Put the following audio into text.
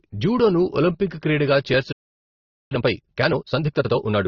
జూడోను Olympic క్రీడగా చేర్చడంపై Kano సందిగ్ధతతో ఉన్నాడు.